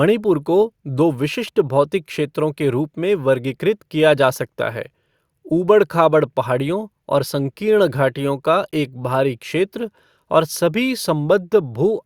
मणिपुर को दो विशिष्ट भौतिक क्षेत्रों के रूप में वर्गीकृत किया जा सकता है ऊबड़ खाबड़ पहाड़ियों और संकीर्ण घाटियों का एक बाहरी क्षेत्र, और सभी संबद्ध भू